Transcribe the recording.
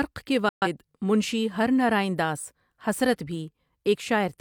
برق کے والد منشی ہر نرائن داس حسرت بھی ایک شاعر